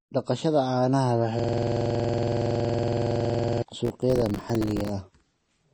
Dhaqashada caanaha waxay suuqyada maxalliga ah.